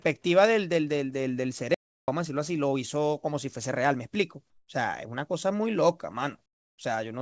perspectiva del, del, del, del, del cerebro, vamos a decirlo así, lo hizo como si fuese real, ¿me explico? O sea, es una cosa muy loca, mano. O sea, yo no